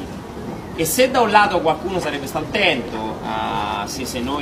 E se da un lato qualcuno sarebbe stato contento uh, se, se,